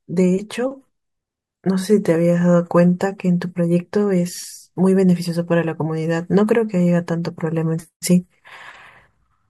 de hecho, no sé si te habías dado cuenta que en tu proyecto es muy beneficioso para la comunidad. No creo que haya tanto problema en sí.